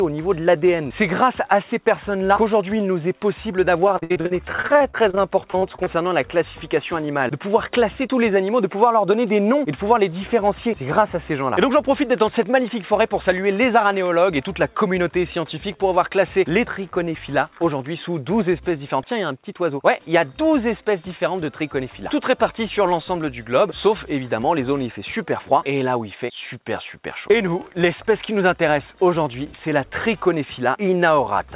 au niveau de l'ADN. C'est grâce à ces personnes-là qu'aujourd'hui il nous est possible d'avoir des données très très importantes concernant la classification animale, de pouvoir classer tous les animaux, de pouvoir leur donner des noms et de pouvoir les différencier. C'est grâce à ces gens-là. Et donc j'en profite d'être dans cette magnifique forêt pour saluer les aranéologues et toute la communauté scientifique pour avoir classé les triconéphila aujourd'hui sous 12 espèces différentes. Tiens, il y a un petit oiseau. Ouais, il y a 12 espèces différentes de triconéphila partie sur l'ensemble du globe, sauf évidemment les zones où il fait super froid et là où il fait super super chaud. Et nous, l'espèce qui nous intéresse aujourd'hui, c'est la Triconephila inaorata.